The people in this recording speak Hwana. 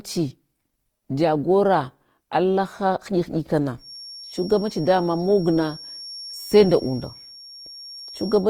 jagora, alaha hiɗik hiɗikana, shugabanchi dama mog na sai nda unda, shugabanchi